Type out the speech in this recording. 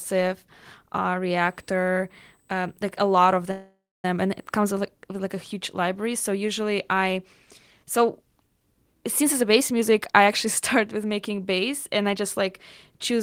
massive uh, reactor um, like a lot of them and it comes with like, with like a huge library so usually i so since it's a bass music i actually start with making bass and i just like choose